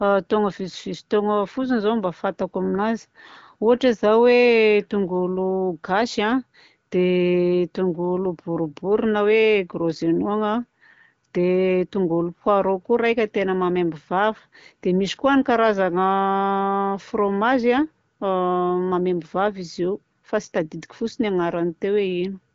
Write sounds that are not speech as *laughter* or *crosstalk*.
a *hesitation* tegna vitsivitsy teo ma fotsiny izao mba fantako aminazy. Ohatra izao hoe *hesitation* tongolo gasy a, dia tongolo boribory na hoe gros oignon a, dia tongolo poireau koa raika tegna mahamaimbo vava. Dia misy koa ny karazagna *hesitation* fromage a *hesitation* mahamaimbo vava izy io fa tsy tadidiko fotsiny agnarany teo hoe ino.